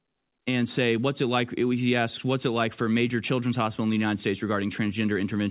and say, what's it like? He asks, what's it like for a major children's hospital in the United States regarding transgender interventions